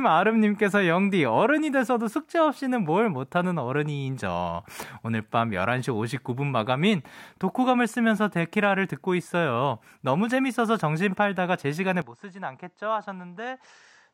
김아름님께서 영디 어른이 돼서도 숙제 없이는 뭘 못하는 어른이인 저 오늘 밤 11시 59분 마감인 독후감을 쓰면서 데키라를 듣고 있어요. 너무 재밌어서 정신 팔다가 제 시간에 못 쓰진 않겠죠 하셨는데